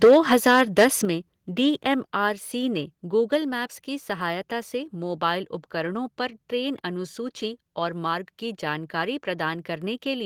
दो हज़ार दस में डी एम आर सी ने गूगल मैप्स की सहायता से मोबाइल उपकरणों पर ट्रेन अनुसूची और मार्ग की जानकारी प्रदान करने के लिए